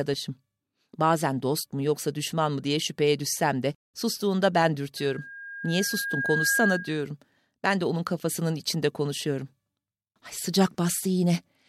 arkadaşım. Bazen dost mu yoksa düşman mı diye şüpheye düşsem de sustuğunda ben dürtüyorum. Niye sustun konuşsana diyorum. Ben de onun kafasının içinde konuşuyorum. Ay sıcak bastı yine.